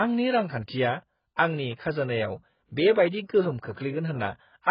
आंनि रांखान्थिया आंनि खाजोनायाव बेबायदि गोहोम खोख्लैगोन होन्ना